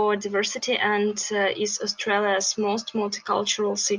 diversity and is Australia's most multicultural